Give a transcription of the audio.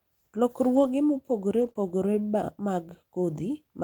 lokruoge mopogore opogore mag kodhi